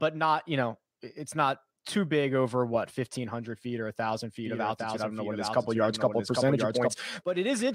but not you know it's not too big over what 1500 feet or 1000 feet of altitude i don't know what it is couple yards couple percentage points but it is